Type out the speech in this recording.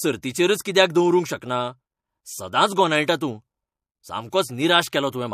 सर्तीचेरच कित्याक दवरूंक शकना? सदांच गोंदळटा तूं. सामकोच निराश केलो तुवें